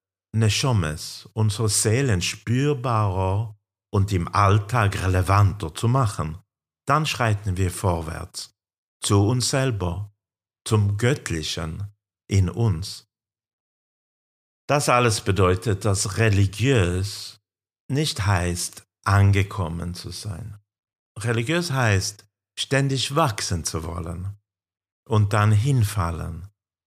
Neshomes, unsere Seelen spürbarer und im Alltag relevanter zu machen, dann schreiten wir vorwärts, zu uns selber, zum Göttlichen in uns. Das alles bedeutet, dass religiös nicht heißt, angekommen zu sein. Religiös heißt, ständig wachsen zu wollen und dann hinfallen